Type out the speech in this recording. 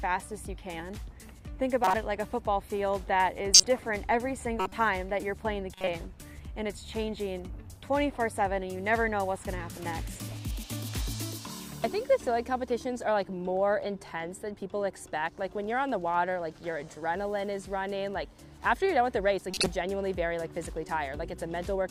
fastest you can. Think about it like a football field that is different every single time that you're playing the game, and it's changing 24-7 and you never know what's gonna happen next. I think the sailing competitions are like more intense than people expect. Like when you're on the water, like your adrenaline is running. Like after you're done with the race, like you're genuinely very like physically tired. Like it's a mental